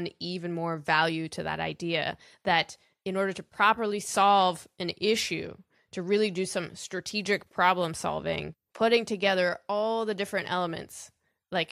even more value to that idea that in order to properly solve an issue, to really do some strategic problem solving, putting together all the different elements, like